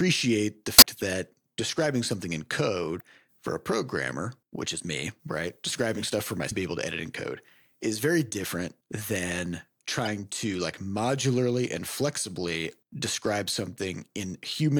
appreciate the fact that describing something in code for a programmer, which is me, right? Describing stuff for be able to edit in code is very different than trying to like modularly and flexibly describe something in human